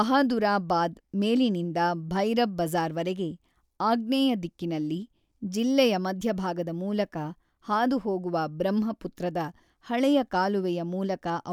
ಬಹಾದುರಾಬಾದ್ ಮೇಲಿನಿಂದ ಭೈರಬ್ ಬಜಾ಼ರ್‌ವರೆಗೆ ಆಗ್ನೇಯ ದಿಕ್ಕಿನಲ್ಲಿ ಜಿಲ್ಲೆಯ ಮಧ್ಯಭಾಗದ ಮೂಲಕ ಹಾದುಹೋಗುವ ಬ್ರಹ್ಮಪುತ್ರದ ಹಳೆಯ ಕಾಲುವೆಯ ಮೂಲಕ